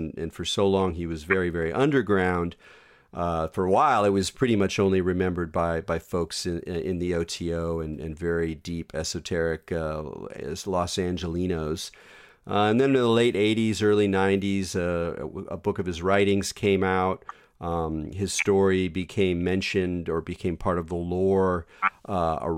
and, and for so long he was very very underground. Uh, for a while, it was pretty much only remembered by by folks in, in the OTO and, and very deep esoteric uh, Los Angelinos. Uh, and then in the late '80s, early '90s, uh, a book of his writings came out. Um, his story became mentioned or became part of the lore uh,